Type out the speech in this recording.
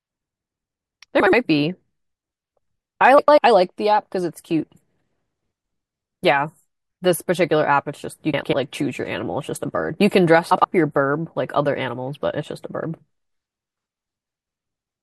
There might be. I like I like the app because it's cute. Yeah. This particular app, it's just you can't like choose your animal, it's just a bird. You can dress up your burb like other animals, but it's just a burb.